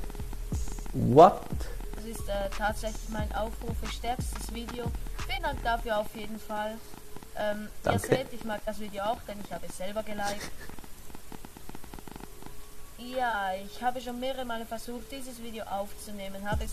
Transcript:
What? Das ist äh, tatsächlich mein Aufrufe stärkstes Video. Vielen Dank dafür auf jeden Fall. Ähm, Danke. Ihr seht, ich mag das Video auch, denn ich habe es selber geliked. Ja, ich habe schon mehrere Male versucht, dieses Video aufzunehmen, habe es